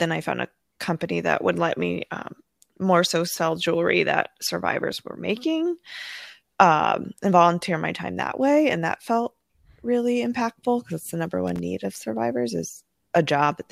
then i found a company that would let me um, more so sell jewelry that survivors were making um, and volunteer my time that way and that felt really impactful because it's the number one need of survivors is a job that